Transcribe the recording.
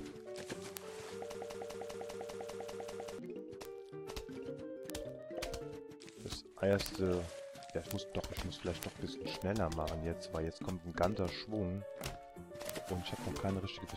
erste... Ah, äh, ja, ich muss doch, ich muss vielleicht doch ein bisschen schneller machen jetzt, weil jetzt kommt ein ganzer Schwung. Und ich habe noch keine richtige